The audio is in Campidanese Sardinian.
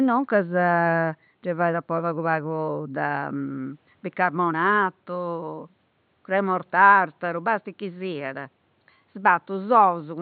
sinnuncas gei fait a ponni pagu pagu da bicarbonatu, cremor tartato, basti chi siat. Sbattu is ous cun